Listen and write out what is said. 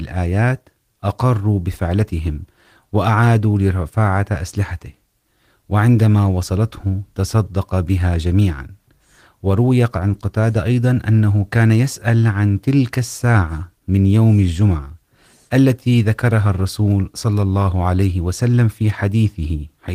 الآيات أقروا بفعلتهم وأعادوا لرفاعة أسلحته وعندما وصلته تصدق بها جميعا وروي عن قتادة أيضا أنه كان يسأل عن تلك الساعة من يوم الجمعة التي ذكرها الرسول صلى الله عليه وسلم في حديثه حيث